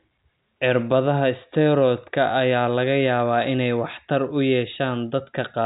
Cirbadaha isteeroodhka ayaa laga yaabaa inay waxtar u yeeshaan dadka